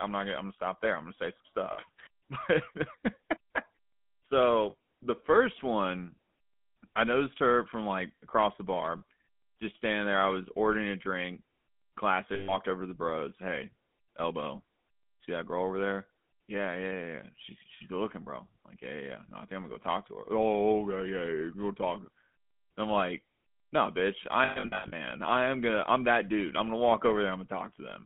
I'm not gonna I'm gonna stop there. I'm gonna say some stuff. so the first one, I noticed her from like across the bar, just standing there. I was ordering a drink. Classic. Walked over to the bros. Hey, elbow. See that girl over there? Yeah, yeah, yeah, She's she's good looking, bro. Like, yeah, yeah, yeah. No, I think I'm gonna go talk to her. Oh, yeah, yeah, yeah. Go talk to her. I'm like, no, nah, bitch. I am that man. I am gonna. I'm that dude. I'm gonna walk over there. I'm gonna talk to them.